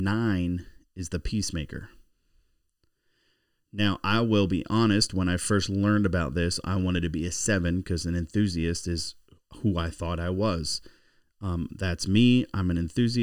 nine is the peacemaker. Now, I will be honest, when I first learned about this, I wanted to be a seven because an enthusiast is who I thought I was. Um, that's me. I'm an enthusiast.